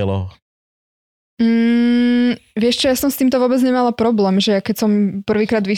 telo. Mm, vieš čo, ja som s týmto vôbec nemala problém, že ja keď som prvýkrát